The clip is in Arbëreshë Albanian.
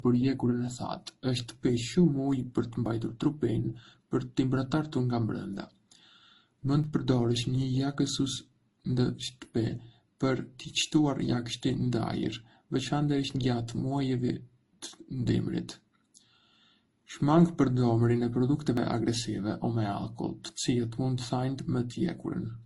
për lëkurën e thatë është të pish shumë ujë për të mbajtur trupin të hidratuar nga brënda. Mund të përdorësh një lagësues ndë shtëpi për të shtuar lagështi ndë ajër, veçandërisht gjatë muajve të dimrit. Shmang përdorimin e produkteve agresive o me alkool, të cilat mund ta thajndë më tej lëkurën.